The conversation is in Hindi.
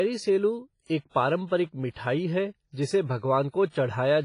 एरीसेलु, एक पारंपरिक मिठाई है जिसे भगवान को चढ़ाया